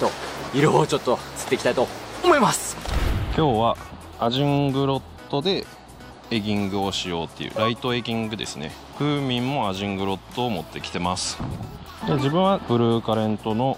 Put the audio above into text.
と色をちょっと釣っていきたいと思います今日はアジングロットでエギングをしようっていうライトエギングですね風味もアジングロットを持ってきてますで自分はブルーカレントの